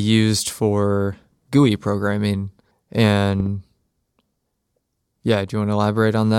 used for GUI programming. And yeah, do you want to elaborate on